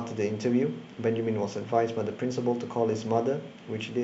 after the interview Benjamin was advised by the Principal to call his mother which did